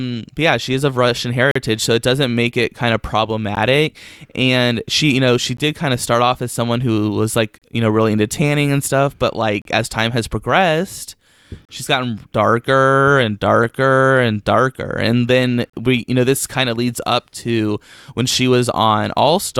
but yeah, she is of Russian heritage, so it doesn't make it kind of problematic. And she, you know, she did kind of start off as someone who was like you know really into tanning and stuff, but like as time has progressed. She's gotten darker and darker and darker. And then we, you know, this kind of leads up to when she was on All